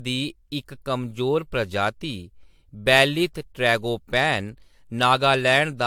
दी इक कमजोर प्रजाति बेलीथ ट्रैगोपैन नागालैंड